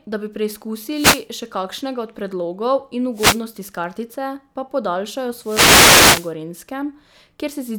da bi preizkusili še kakšnega od predlogov in ugodnosti s kartice, pa podaljšajo svoje bivanje na Gorenjskem, kjer se